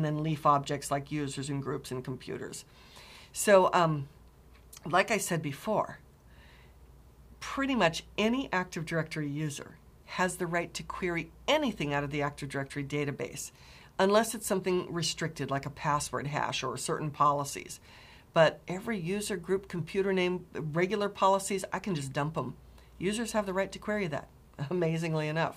then leaf objects like users and groups and computers. So um, like I said before, pretty much any Active Directory user has the right to query anything out of the Active Directory database, unless it's something restricted like a password hash or certain policies. But every user group, computer name, regular policies, I can just dump them. Users have the right to query that, amazingly enough.